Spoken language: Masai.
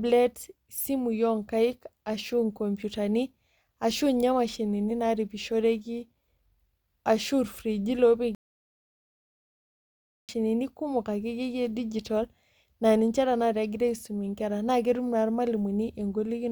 tablets isimui oonkaik anaa nkompiutani, ashu ninye mashinini naaisujuoreki ashu irfriiiji oopiki imashinini kumok oleng e digital naa ninche tenakata egirae aisumie nkere. naa ketum taa irmalimuni egolikinoto